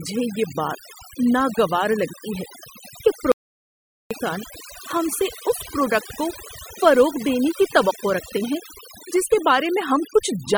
مجھے یہ بات ناگوار لگتی ہے کہ پروڈکٹ مالکان ہم سے اس پروڈکٹ کو فروغ دینے کی توقع رکھتے ہیں جس کے بارے میں ہم کچھ نہیں